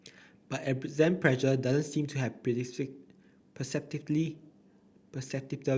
but exam pressure doesn't seem to have perceptibly